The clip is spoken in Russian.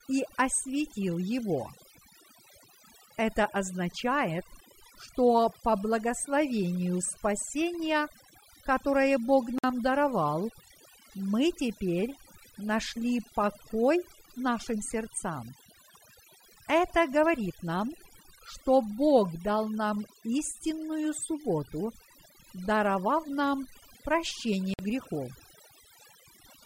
и осветил его. Это означает, что по благословению спасения, которое Бог нам даровал, мы теперь нашли покой нашим сердцам. Это говорит нам, что Бог дал нам истинную субботу, даровав нам прощение грехов.